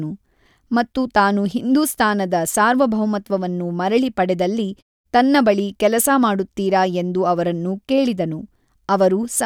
ಮತ್ತು ತಾನು ಹಿಂದೂಸ್ತಾನದ ಸಾರ್ವಭೌಮತ್ವವನ್ನು ಮರಳಿ ಪಡೆದಲ್ಲಿ ತನ್ನ ಬಳಿ ಕೆಲಸ ಮಾಡುತ್ತೀರಾ ಎಂದು ಅವರನ್ನು ಕೇಳಿದನು: ಅವರು